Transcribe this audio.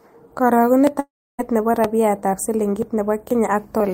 Karagunetap ne po rabiyatap silingit ne bo kenya ak tolait